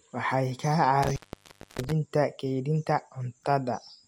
Waxay ka caawiyaan xoojinta kaydinta cuntada.